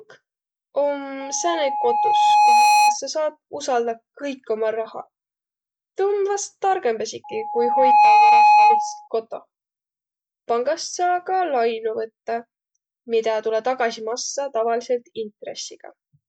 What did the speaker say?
om sääne kotus, kohe sa saat usaldaq kõik oma rahaq. Tuu om vast targõmb esiki, ku hoitaq umma rahha lihtsalt kotoh. Pangast saa ka lainu võttaq, midä tulõ tagasi massaq tavaliselt intressiga.